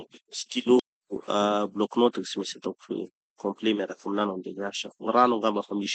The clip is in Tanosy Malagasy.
stylo ah bloc-note gny tsy maintsy ataoko feno, complet miaraky aminaha mandeha miasa. Gny rano angamba fa misy